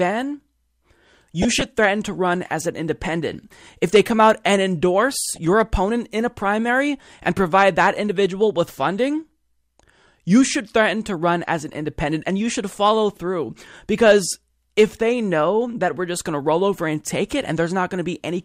van, you should threaten to run as an independent. If they come out and endorse your opponent in a primary and provide that individual with funding, you should threaten to run as an independent and you should follow through because if they know that we're just going to roll over and take it and there's not going to be any